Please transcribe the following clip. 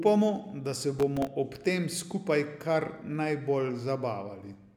Upamo, da se bomo ob tem skupaj kar najbolj zabavali.